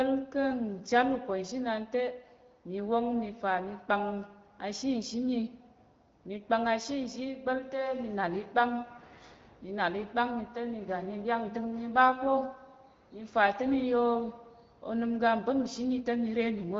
gbá̱l ká̱ nchal uponzhinan te mi wóng mi fa mi kpang ashe nzhi mi, mi kpang ashe nzhi i gba̱l te mi nàl ikpáng, mi nàl ikpáng mi te, mi ga mi ɗyang nɗəng mi ɓa ko, mi fa te mi ya onəm oga mbəp nzhi mi te mi re nung